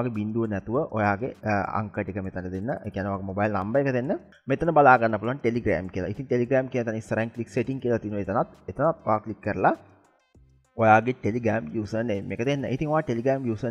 බින්දුව නැතුව ඔයාගේ අංකටික මෙතන දෙන්න එකනවක් මොබයිල් නම්බ එක දෙන්න මෙතන බලාගන්න පුලන් ටෙලිග්‍රම් කියලා ඉතින් ටෙලිග්‍රම් කියන ස්රන් ලික් ටි කියලා තින තනත් එතනත් පාක්ලික් කරලා ඔයාගේ ටෙලිගම් යසනේ එක දෙන්න ඉතින්වා ටෙලිගම් යසනය